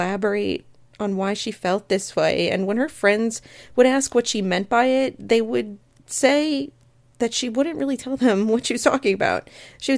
elaborate on why she felt this way, and when her friends would ask what she meant by it, they would say that she wouldn't really tell them what she was talking about. She would